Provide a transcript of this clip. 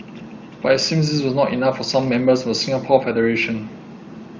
but it seems this was not enough for some members of the Singapore federation